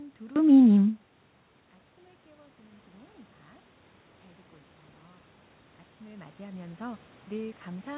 두루미님. 아침을 깨워주는 굿모닝 팝스 잘 듣고 있어요. 아침을 맞이하면서 늘 감사한